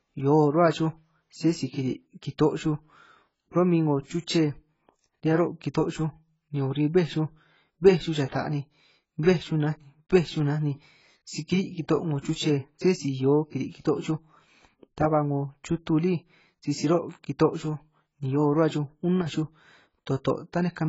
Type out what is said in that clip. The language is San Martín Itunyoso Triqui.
hio ruhua xuj sé si kiri' kitoo' xuj, ro'min 'ngo chuche hia ro' kitoo' xuj ni urin bbéj xuj xata bbéj xuj nanj bbéj xuj nanj ni si kiri' kitoo' 'ngo chuche, se si hio kiri' kitoo' xuj ta ba 'ngo chutu lí sisi ro' kitoo' xuj, ni hio rruhua xuj unanj xuj toto' taninj